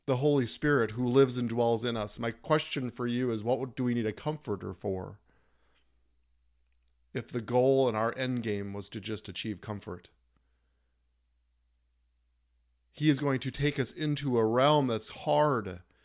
the Holy Spirit who lives and dwells in us. My question for you is what do we need a comforter for? If the goal and our end game was to just achieve comfort. He is going to take us into a realm that's hard